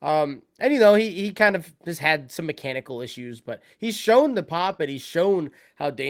Um, and you know he he kind of has had some mechanical issues, but he's shown the pop and he's shown how